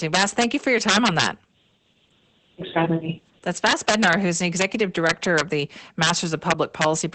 Vas, thank you for your time on that. Thanks for having me. That's Vas Bednar, who's an executive director of the Masters of Public Policy